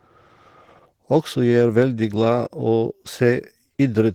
Også jeg er veldig glad å se idrett